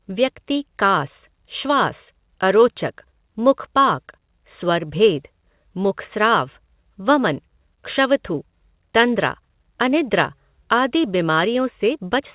व्यक्ति कास, श्वास, अरोचक, मुखपाक, स्वरभेद, मुखस्राव, वमन, क्षवथु, तन्द्रा, अनिद्रा, आदि बिमारियों से बच